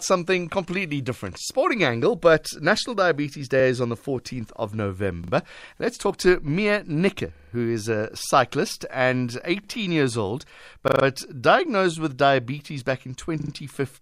something completely different. Sporting angle, but National Diabetes Day is on the 14th of November. Let's talk to Miah Nicke, who is a cyclist and 18 years old, but diagnosed with diabetes back in 2015,